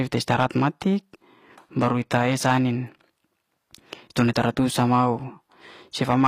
tes tar'at matik baru ita esa anin tun'tra sama o sefa